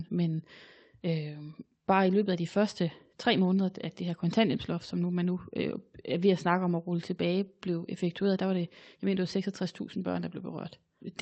men øh, bare i løbet af de første tre måneder, at det her kontanthjælpsloft, som nu man nu øh, er ved at snakke om at rulle tilbage, blev effektueret, der var det, jeg mener, det var 66.000 børn, der blev berørt. Det